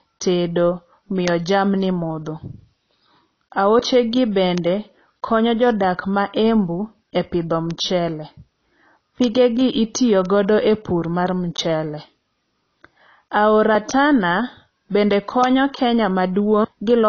tedo, miyo jamni modho. Aochegi bende konyo jodak ma Embu e pidho mchele. Pigegi itiyo godo e pur mar mchele. Aora Tana bende konyo Kenya maduong' gi